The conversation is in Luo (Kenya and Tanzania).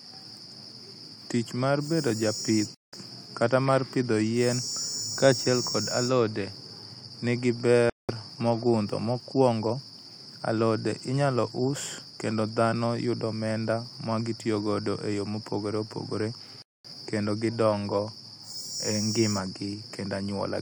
Tich mar bedo japith kata mar pidho yien kaachiel kod alode nigi ber mogundho. Mokuongo, alode inyalo us kendo dhano yudo omenda mag tiyo godo eyore mopogore opogore kendo gidongo e ngimagi kendo anyuolagi.